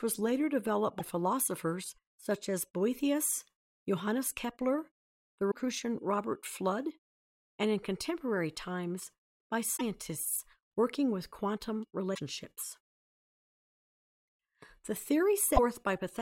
was later developed philosophers such as Boethius, Johannes Kepler, the Rosicrucian Robert Fludd, and in contemporary times by scientists working with quantum relationships. The theories set forth by